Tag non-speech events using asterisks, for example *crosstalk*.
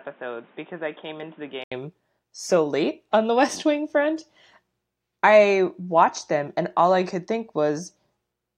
episodes because I came into the game so late on the *laughs* West Wing front, I watched them and all I could think was